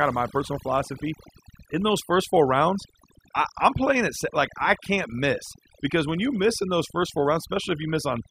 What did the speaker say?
kind of my personal philosophy. In those first four rounds, I, am playing it like I can't miss because when you miss in those first four rounds, especially if you miss on